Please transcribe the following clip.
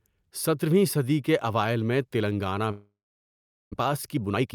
سترھویں صدی کے اوائل میں تلنگانہ کپاس کی بُنائی کی